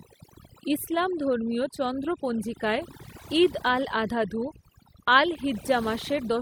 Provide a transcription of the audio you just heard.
ইসলামধর্মীয় চন্দ্র পঞ্জিকায়, ঈদ আল আধা ধু, আল হিজ্জাহ মাসের